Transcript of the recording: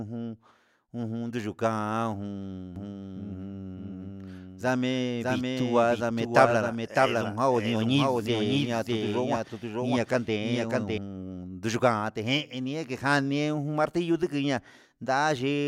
ujun ujun ndukuka, ha jun ujun ndame nitua ndame tablara he ñujan nuku ninde natiun ndujan, iña kande ujun yunukan tien ndee injan ñe'e martillo ndukuña ndeyii